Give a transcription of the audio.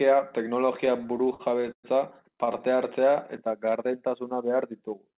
teknologia burujabetza, parte-hartzea eta gardentasuna behar ditugu.